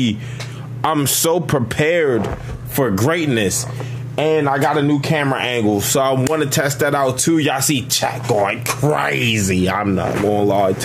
I'm so prepared for greatness. And I got a new camera angle. So I want to test that out too. Y'all see chat going crazy. I'm not gonna lie to